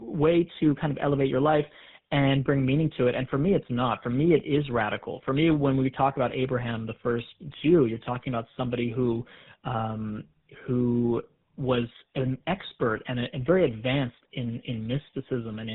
way to kind of elevate your life and bring meaning to it. And for me, it's not. For me, it is radical. For me, when we talk about Abraham, the first Jew, you're talking about somebody who um, who was an expert and, a, and very advanced in, in mysticism and